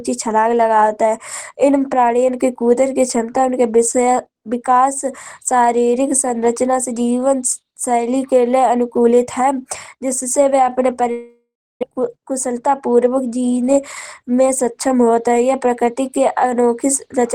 ऊँची छलांग लगावत है। इन प्राणियों की कूदन की क्षमता उनके विकास शारीरिक संरचना से जीवन शैली के लय अनुकूलित है। जिससे बि अपने कुशलता पूर्वक जीने में सक्षम होत है। यह प्रकृति के अनोखी